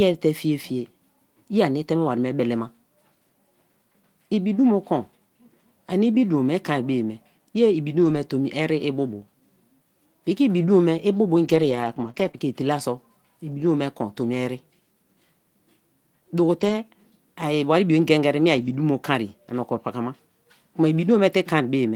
ere te fie fie ye ani iteme wari me be le ma; ibi dumo kon, ani ibi dumo me i kon-a-be-e me, ye ibi a dumo me tomi ere i bu bu; piki ibi du mo me, ibu bu ngeri-a kma ke piki etela so ibi dumo me kon tomi ere; duku te ai wari bio ngan geri ani ibi dumo kon-re ani oko pakama kma ibidumo me te ikon be-e me